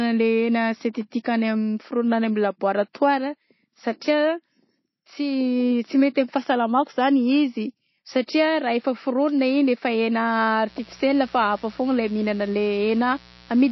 le hena sentetika any foagnaronona any amin'ny labôratoara satria tsy tsy mety amy fahasalamako zany izy, satria raha efa foronona igny, efa hena artifisiela fa hafa foagna le mihinana le hena amidy